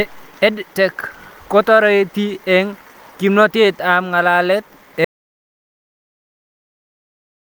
EdTech kotareti eng' kimnatet ab ng'alalet